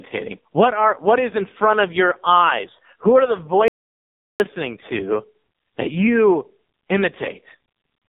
imitating? What are what is in front of your eyes? Who are the voices listening to that you imitate?